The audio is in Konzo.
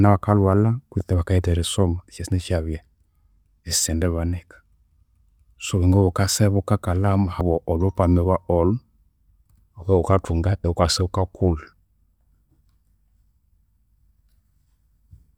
abakalhwalha kutse abakayithagha erisoma, esyasente isyabya isisyendibanika. So, obuyingo bukasa bukakalhamu ahabwa olhukwamiro olho olhwaghukathunga, ghukasa ghukakulha.